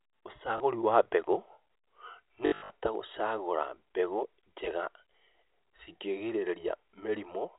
ũcagũri wa mbegũ: Nĩ bata gũcagũra mbegũ njega cingĩtiria mĩrimũ